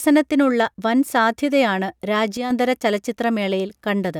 വികസനത്തിനുള്ള വൻ സാധ്യതയാണ് രാജ്യാന്തര ചലച്ചിത്രമേളയിൽ കണ്ടത്